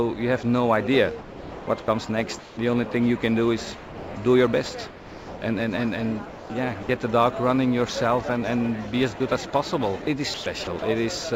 you have no idea what comes next. The only thing you can do is do your best and, and, and, and yeah, get the dog running yourself and, and be as good as possible. It is special. It is